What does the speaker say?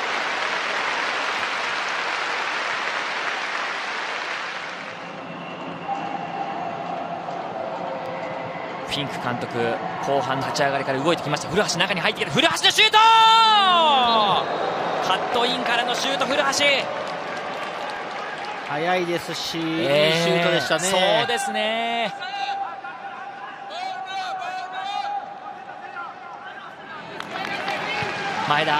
フィンク監督後半立ち上がりから動いてきました古橋中に入ってきた古橋のシュートカットインからのシュート古橋早いですし、えー、いいシュートでしたねそうですね前田